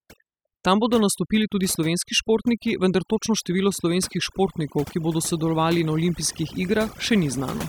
Tam bodo nastopili tudi slovenski športniki, vendar točno število slovenskih športnikov, ki bodo sodelovali na olimpijskih igrah, še ni znano.